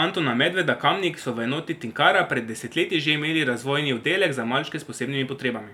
Antona Medveda Kamnik so v enoti Tinkara pred desetletji že imeli razvojni oddelek za malčke s posebnimi potrebami.